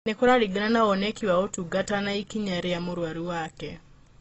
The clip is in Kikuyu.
Nĩ kũraringana na woneki wa ũtungata na ikinya rĩa mũrwaru wake